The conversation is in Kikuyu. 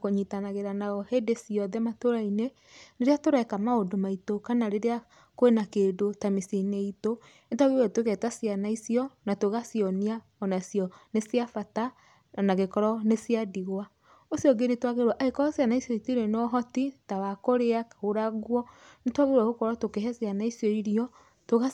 kũnyitanagĩra nao hĩndĩ ciothe matũrainĩ rĩrĩa tũreka maũndũ maitũ kana rĩrĩa kwĩna kĩndũ ta mĩciĩnĩ itũ nĩtagwĩrĩirwe tũgeta ciana icio na tũgacionia onacio nĩ cia bata ona gĩkorwo nĩcia ndigwa, ũcio ũngĩ nĩtwagĩríirwo angĩkorwo ciana ici itĩrĩ na ũhoti ya wa kũrĩa ,kũgũrq nguo, nĩtwagĩrĩrirwe gũkorwo tũkĩhe ciana icio irio tondũ ,tũgacihe